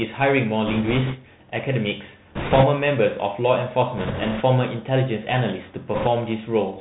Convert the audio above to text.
is hiring more linguist academics former members of law enforcement and former intelligence analyst to perform these roles